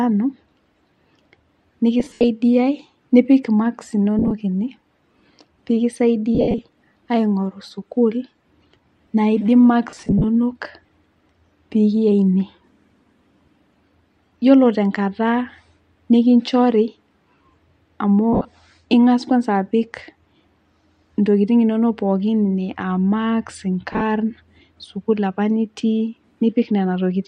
tano nikisaidiay, nipik imaks inonok ene , pikisaidiay aingoru sukuul naidim marks inonok peyie eimie. Yiolo tenkata nikinchori amu ingas kwanza apik ntokitin inonok pookin ine aamarks, inkarn, sukuul apa nitii